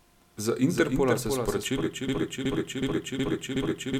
Z Interpola so sporočili, da